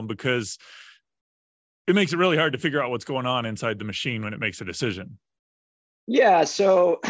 because it makes it really hard to figure out what's going on inside the machine when it makes a decision. Yeah, so